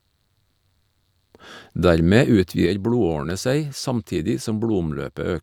Dermed utvider blodårene seg, samtidig som blodomløpet